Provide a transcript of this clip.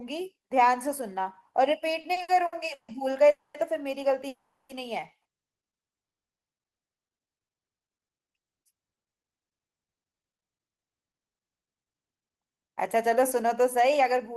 दूंगी ध्यान से सुनना और रिपीट नहीं करूंगी भूल गए तो फिर मेरी गलती नहीं है अच्छा चलो सुनो तो सही अगर भूल